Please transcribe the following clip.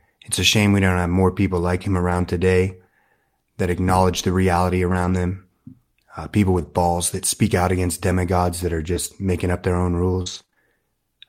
It's a shame we don't have more people like him around today that acknowledge the reality around them. Uh, people with balls that speak out against demigods that are just making up their own rules.